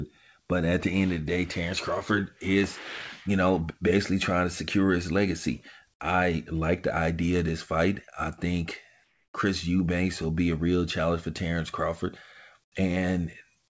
But at the end of the day, Terence Crawford is, you know, basically trying to secure his legacy. I like the idea of this fight. I think Chris Eubanks will be a real challenge for Terence Crawford. And